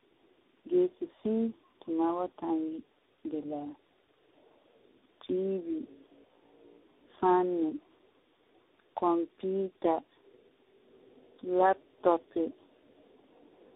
gee ti si fii mam wan ta'am yi de la: Tiibi, faani, kɔmpiita, latɔpi,